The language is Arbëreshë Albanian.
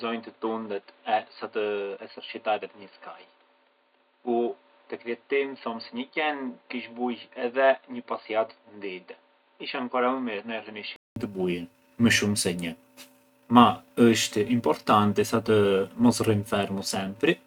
mbzonjë të tundet e sa të eserçitaret një skaj, u te kryet timë thom se një qen kish bujë edhe një pasiat ndite, ish ankora më mirë na i rrinishirjën të bujën më shumë se njëm ma është importanti sa të mos rrinë fermu sempri